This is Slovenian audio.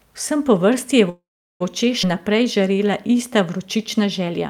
Vsem po vrsti je v očeh naprej žarela ista vročična želja.